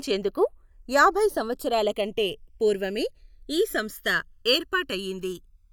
తగ్గించేందుకు యాభై సంవత్సరాలకంటే పూర్వమే ఈ సంస్థ ఏర్పాటయ్యింది.